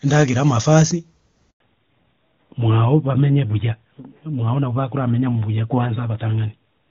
endagera amafasi, mwago bamenye buya, mwao nabobakora menya buuuya kwanza abatang'ani.